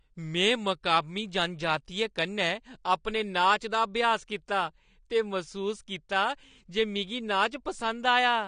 में मकामी जनजातियें कन्नै अपने नाचै दा अभ्यास कीता ते मसूस कीता जे मिगी नाच पसंद आया।